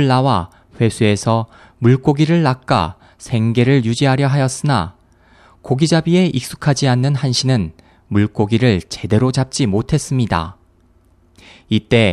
나와 회수해서 물고기를 낚아 생계를 유지하려 하였으나 고기잡이에 익숙하지 않는 한신은 물고기를 제대로 잡지 못했습니다. 이때